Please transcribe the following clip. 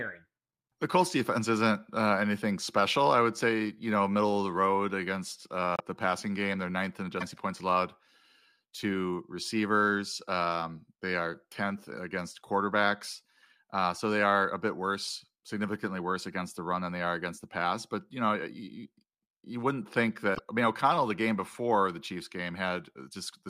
faring? The Colts defense isn't uh, anything special. I would say, you know, middle of the road against uh, the passing game. They're ninth in adjusted fantasy points allowed to receivers. Um, they are 10th against quarterbacks. Uh, so they are a bit worse significantly worse against the run than they are against the pass. But you know, you, you wouldn't think that. I mean, O'Connell, the game before the Chiefs game, had just